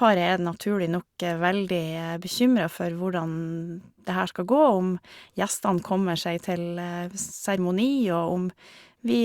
er naturlig nok veldig bekymret for hvordan det her skal gå, og om gjestene kommer seg til seremoni, og om vi